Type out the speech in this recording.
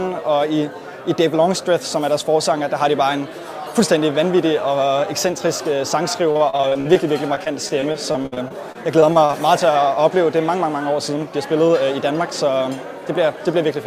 og i, i Dave Longstreth, som er deres forsanger, der har de bare en fuldstændig vanvittig og ekscentrisk øh, sangskriver og en virkelig, virkelig markant stemme, som øh, jeg glæder mig meget til at opleve. Det er mange, mange, mange år siden, de har spillet øh, i Danmark, så det bliver, det bliver virkelig